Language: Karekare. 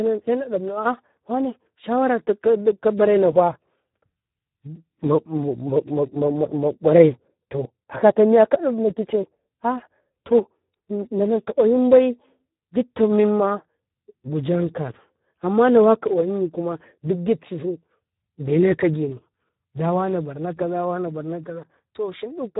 aina ɓalnau shawara tukau rainafa mamma ƙwarai a kata miya kace ah to nan nanan ka ƙwayin bai gitta memma mujanka kuma nawa dukgittu su ekeka ginau dawane barna kaza da wane barna kaza to shindu